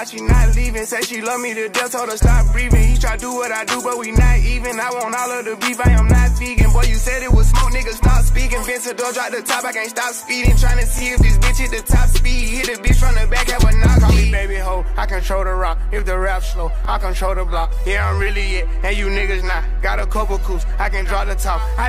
she not leaving. Said she love me to death, told her stop breathing. He try do what I do, but we not even. I want all of the beef, I am not vegan. Boy, you said it was smoke, nigga stop speaking. Vince the door drop the top, I can't stop speeding. Trying to see if this bitch hit the top speed. Hit a bitch from the back, have a knock. Call me baby ho, I control the rock. If the rap slow, I control the block. Yeah, I'm really it, and you niggas not. Got a couple coups, I can draw the top. I